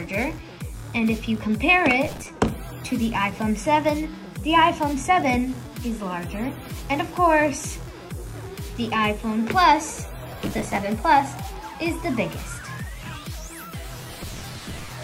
larger. And if you compare it to the iPhone 7, the iPhone 7 is larger. And of course, the iPhone Plus, the 7 Plus, is the biggest.